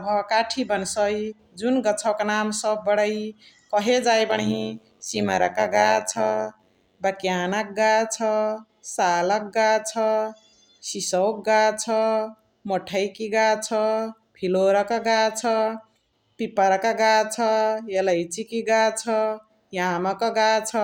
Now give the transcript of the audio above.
सबह काठी बनसाइ । जुन गछवक नाउ सबह कहे जाइ बणही सिमरक गाछ, बक्यानक गाछ, सालक गाछ, सिसौक गाछ, मोठैकी गाछ, भिलोरक गाछ, पिपरक गाछ, एलाईचिकी गाछ, यामक गाछ